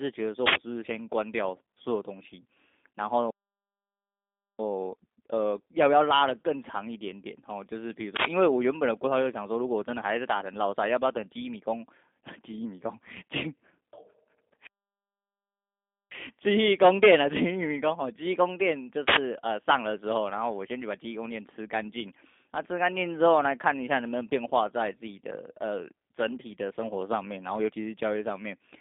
至觉得说，我是不是先关掉所有东西，然后呃，要不要拉的更长一点点？哦，就是比如说，因为我原本的规划就想说，如果我真的还是打成老赛，要不要等记忆迷宫？记忆迷宫，记记忆宫殿啊，记忆迷宫哦，记忆宫殿就是呃上了之后，然后我先去把记忆宫殿吃干净，那吃干净之后呢，看一下能不能变化在自己的呃。整体的生活上面，然后尤其是教育上面，